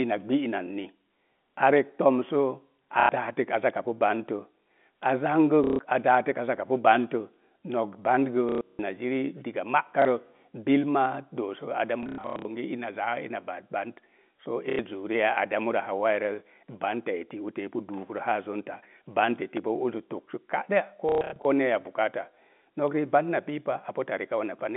ina gbinanni. Arek toomso, a daatək a zaka pu bantə, nok bant gə ina jiri diga ma'karə, bil maa doosə adamu na hauwau bonge ina zaa ina baa bant, so ee adamu na hauwau rəi, bant a eti uti epu duuk rə haa, bant a eti boo uti tog koneeya. Nok riik bant na piipa reka unapa.